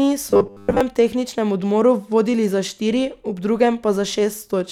so ob prvem tehničnem odmoru vodili za štiri, ob drugem pa za šest